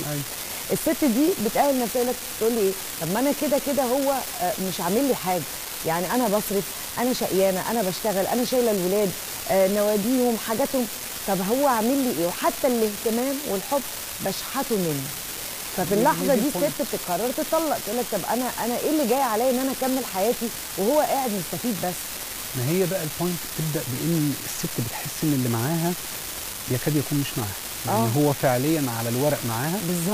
أي. أيوة. الست دي بتاهل نفسها يقول لك تقول لي ايه طب ما انا كده كده هو آه، مش عامل لي حاجه يعني انا بصرف انا شقيانه انا بشتغل انا شايله الولاد آه، نواديهم حاجاتهم طب هو عامل لي ايه وحتى الاهتمام والحب بشحته منه ففي اللحظه دي الست بتقرر تطلق تقول لك طب انا انا ايه اللي جاي عليا ان انا اكمل حياتي وهو قاعد مستفيد بس ما هي بقى البوينت بتبدا بان الست بتحس ان اللي معاها يكاد يكون مش معاها يعني آه. هو فعليا على الورق معاها بالظبط